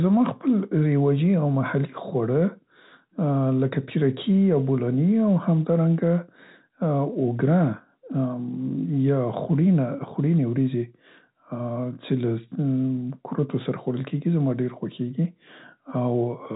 زما خپل رواجي او محلي خواړه لکه پیرکي یا بولاني او همدارنګه اوګره، یا خوړینه خوړینې وریژې چې له ا، کورته سره خوړل کیګي زما ډیر خوښیګې او